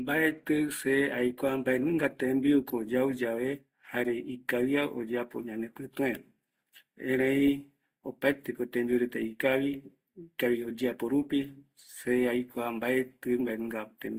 Mbaetɨ aikua mbaenunga tembiu yauyave, jare ikavia oyapo ñanepïtüe, erei opaeteko tembiu reta ikavi, ikavi oyeapo rupi, erei mbaetɨ aikua mbaenunga tembiu